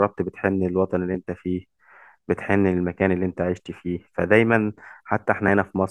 بتحن الوطن اللي أنت فيه بتحن المكان اللي أنت عشت فيه فدايما حتى إحنا هنا في